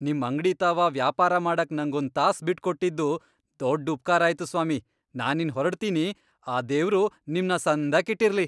ನಿಮ್ ಅಂಗ್ಡಿ ತಾವ ವ್ಯಾಪಾರ ಮಾಡಕ್ ನಂಗೊಂದ್ ತಾಸ್ ಬಿಟ್ಕೊಟ್ಟಿದ್ದು ದೊಡ್ಡ್ ಉಪ್ಕಾರ ಆಯ್ತು ಸ್ವಾಮಿ, ನಾನಿನ್ನ್ ಹೊರಡ್ತೀನಿ, ಆ ದೇವ್ರು ನಿಮ್ನ ಸಂದಾಕಿಟ್ಟಿರ್ಲಿ.